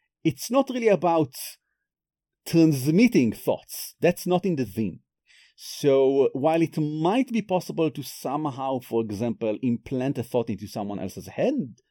It's not really about transmitting thoughts, that's not in the theme. So while it might be possible to somehow, for example, implant a thought into someone else's head